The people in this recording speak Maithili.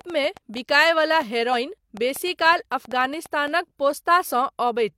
बिकाय वला हेरोइन बेसीकाल अफगानिस्तानक पोस्तासँ अबैत